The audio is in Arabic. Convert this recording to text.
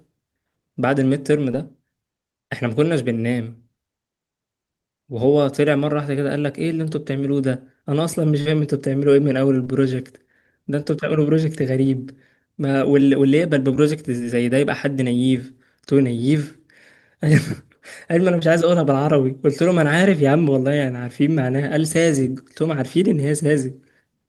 بعد الميد ترم ده احنا ما كناش بننام وهو طلع مره واحده كده قال لك ايه اللي انتوا بتعملوه ده انا اصلا مش فاهم انتوا بتعملوا ايه من اول البروجكت ده انتوا بتعملوا بروجكت غريب ما وال- واللي يقبل ببروجكت زي ده يبقى حد نييف قلت له نييف قال قال ما انا مش عايز اقولها بالعربي قلت له ما انا عارف يا عم والله يعني عارفين معناها قال ساذج قلت لهم عارفين ان هي ساذج